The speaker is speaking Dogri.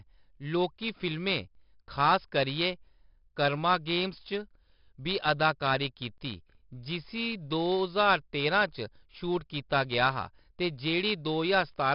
लौह्‌‌की फिल्में, खास करियै कर्मा गेम्स च बी अदाकारी कीती, जिसी दो ज्हार तेरां च शूट कीता गेआ हा ते जेह्‌‌ड़ी दो ज्हार सतारां